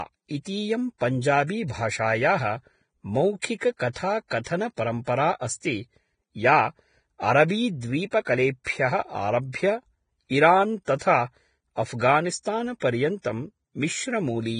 इतीयं पंजाबीभाषायाः मौखिककथाकथनपरम्परा अस्ति, या अरबीद्वीपकलेभ्यः आरभ्य इरान् तथा अफ़्घानिस्तानपर्यन्तं मिश्रमूलीया